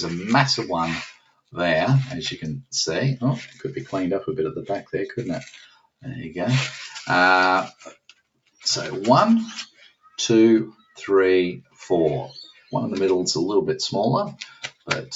a massive one there, as you can see. Oh, could be cleaned up a bit at the back there, couldn't it? There you go. Uh, so one, two, three, four. One in the middle is a little bit smaller, but